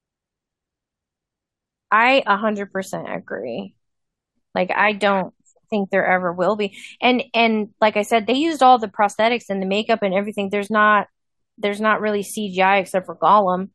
I a hundred percent agree. Like I don't think there ever will be. And and like I said, they used all the prosthetics and the makeup and everything. There's not there's not really CGI except for Gollum.